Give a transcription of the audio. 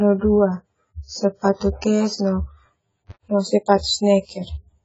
Manu dua, sepatu kets no sepatu sneakers.